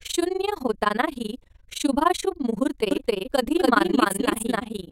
शुन्य होतानाही शुभाशुभ मुहुर्ते कधी मानलीच नाही